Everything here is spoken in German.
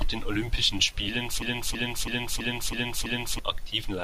den Olympischen Spielen von aktiven